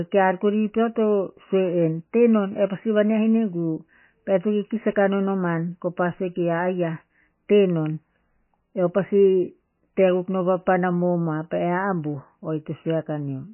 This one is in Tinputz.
kear kori peo to sue en, tehnon eh pasi vane hin e gu pe eh to kikis akah no noman. Ko pa sue ke ya, aiya tehnom eo pasi teh akuk no pa panah momoah pe eh a ambuh o i to sue a kaneo.